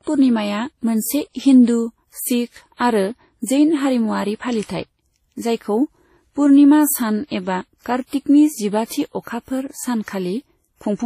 पुर्णिमाया मोनसे हिन्दु, सिख आरो जैन हारिमुआरि फालिथाय, जायखौ पुर्णिमा सान एबा कार्तिकनि जिबाथि अखाफोर सान खालि